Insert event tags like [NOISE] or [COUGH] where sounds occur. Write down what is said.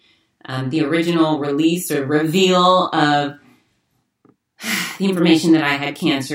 Um, the original release or reveal of [SIGHS] the information that I had cancer